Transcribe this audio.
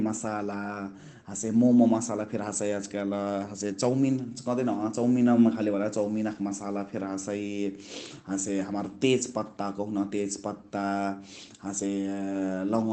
मसाला, हसे मम मसाला फेरी हसइ याज काल्, हसे चौमिन कदेउन चौमिन घाले वाला चौमिनक मसाला फेरी हसइ । हसे हमार तेज पत्ता कहुन तेज पत्त हसे लौङावा